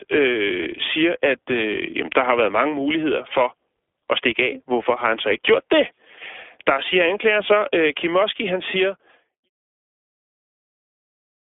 øh, siger, at øh, jamen, der har været mange muligheder for at stikke af. Hvorfor har han så ikke gjort det? Der siger anklageren så, øh, Kimoski, han siger, jamen, øh, Gillespie havde